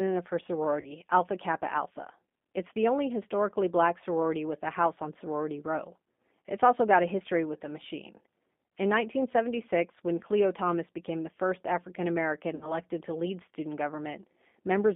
of her sorority, Alpha Kappa Alpha. It's the only historically black sorority with a house on Sorority Row. It's also got a history with the machine. In 1976, when Cleo Thomas became the first African American elected to lead student government, members